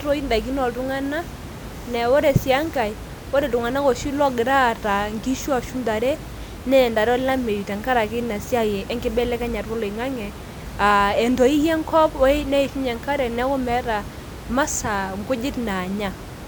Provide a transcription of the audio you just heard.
netoi idaikin ooltunganak. naa ore sii enkae ore iltunganak oshi, loogira aata nkishu ashu ntare, neya ntare olameyu tenkaraki ina siai, enkibelekenyata oloingange, aa entoii enkop, neishunye enkare, neeku meeta masaa inkujit naanya.